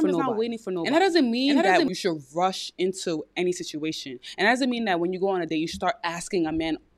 is not waiting for nobody. And that doesn't mean that you should rush into any situation. And that doesn't mean that when you go on a date, you start asking a man